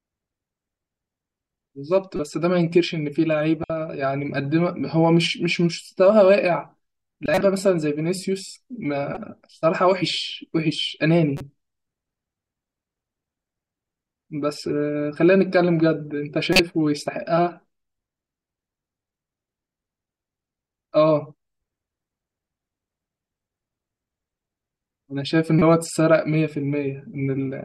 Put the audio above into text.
بالظبط بس ده ما ينكرش ان في لعيبه يعني مقدمه هو مش مش مستواها واقع لعيبه مثلا زي فينيسيوس ما صراحه وحش وحش اناني بس آه، خلينا نتكلم جد انت شايفه يستحقها اه انا شايف ان هو اتسرق 100% ان ال...